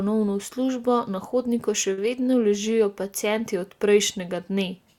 ponovno v službo, na hodniku še vedno ležijo pacienti od prejšnjega dne!